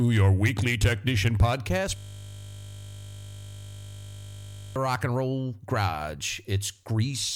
your weekly technician podcast rock and roll garage. It's Grease